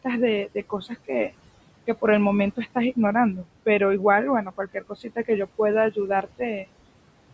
de, de cosas que, que por el momento estás ignorando, pero igual, bueno, cualquier cosita que yo pueda ayudarte,